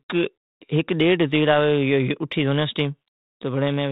موکل ھلی امین اٹھی بیلی